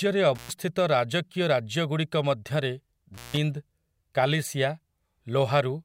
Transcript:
ଅବସ୍ଥିତ ରାଜକୀୟ ରାଜ୍ୟଗୁଡ଼ିକ ମଧ୍ୟରେ ଜିନ୍ଦ୍, କାଲି‌ସିଆ, ଲୋହାରୁ,